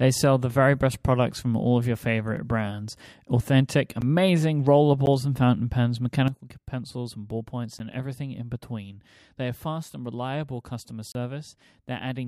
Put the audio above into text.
They sell the very best products from all of your favorite brands authentic, amazing rollerballs and fountain pens, mechanical pencils and ballpoints, and everything in between. They have fast and reliable customer service. They're adding